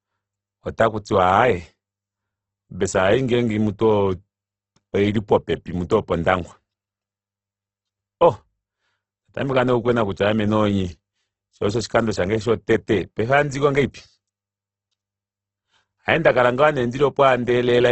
otakutiwa aaye obus ei mutu ngenge oili popepi mutu opondangwa ohoo ondatameka nee okukwena kutya vamenoonye shoo osho oshikando shange shotete paife ohandiiko ngahelipi aaye ndakala ngoo nee ndili opo handeelaela